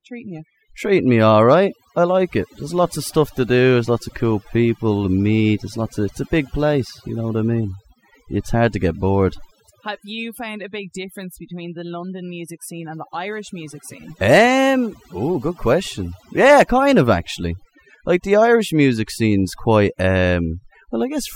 treating you? Treating me all right. I like it. There's lots of stuff to do. There's lots of cool people to meet. There's lots of. It's a big place. You know what I mean. It's hard to get bored. Have you found a big difference between the London music scene and the Irish music scene? Um, oh, good question. Yeah, kind of actually. Like the Irish music scene's quite um, well, I guess